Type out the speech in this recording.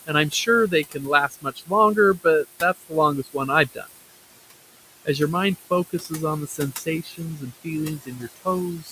And I'm sure they can last much longer, but that's the longest one I've done. As your mind focuses on the sensations and feelings in your toes,